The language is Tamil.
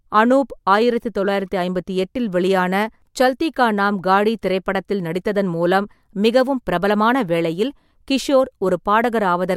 அனூப் ஆயிரத்து தொள்ளாயிரத்தி ஐம்பத்தி எட்டில் வெளியான சல்தீ கா நாம் காடி திரைப்படத்தில் நடித்ததன் மூலம் மிகவும் பிரபலமான வேளையில், கிஷோர் ஒரு பாடகர் ஆவதற்கு